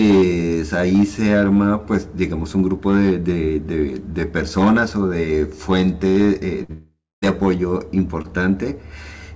ahí se arma, pues, digamos, un grupo de, de- de- de personas o de fuente, eh, de apoyo importante.